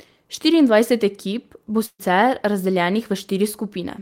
Štiriindvajset ekip bo sicer razdeljenih v štiri skupine.